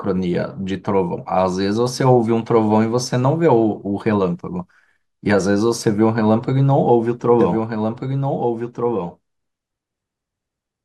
sincronia de trovão. Às vezes você ouve um trovão e você não vê o, o relâmpago. E às vezes você vê um relâmpago e não ouve o trovão.